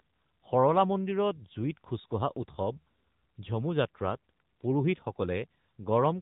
সৰলা মন্দিৰত জুইত খোজ কঢ়া উৎসৱ ঝমু যাত্ৰাত পুৰোহিতসকলে গৰম